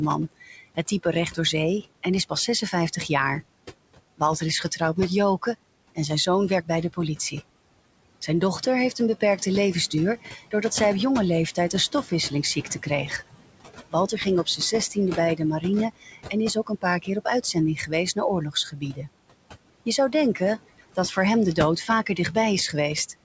het type recht door zee en is pas 56 jaar. Walter is getrouwd met Joke en zijn zoon werkt bij de politie. Zijn dochter heeft een beperkte levensduur doordat zij op jonge leeftijd een stofwisselingsziekte kreeg. Walter ging op zijn zestiende bij de marine en is ook een paar keer op uitzending geweest naar oorlogsgebieden. Je zou denken dat voor hem de dood vaker dichtbij is geweest,